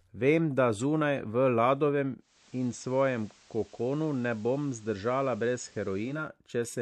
Vem, da zunaj, v Ladovem in svojem kokonu ne bom zdržala brez heroina, če se